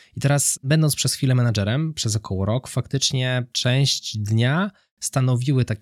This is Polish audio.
I teraz, będąc przez chwilę menedżerem przez około rok, faktycznie część dnia stanowiły takie